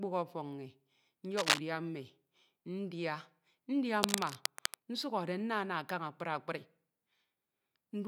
nkpuhọ ọfọñ nñi, nyọk udia mmi ndia, ndia mma, nsuhọre nnana kaña akpri akpri